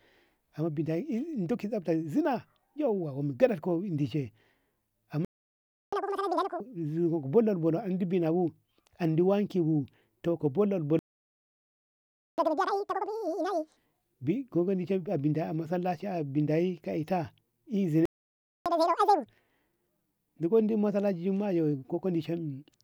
amman bida tsafta zina yauwa gaɗko dishe dishe ammuna gogo masala binda nako ziko bullor bollor andi bina bu andi wanki bu ko bullor bullor ka biyaka ey to gogo eh na bai nayi bi gogo bi a masalaci abinda ey ka eyta ae zuro do ziro ae zoibu dig kondi masallaci jumma'a yu ko- ko dishenbi